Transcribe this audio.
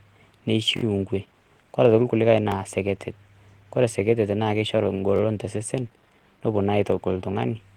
neishu ngwe. Kore tonkulikae na isekete. Kore sekete na kishoru golon tesesen, nopuo na aitogol oltung'ani,